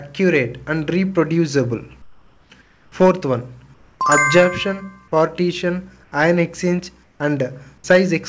accurate and reproducible. Fourth one, absorption, partition, ion exchange and size